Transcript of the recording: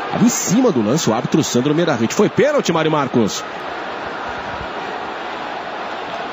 Em cima do lance, o árbitro Sandro Meirahit. Foi pênalti, Mário Marcos.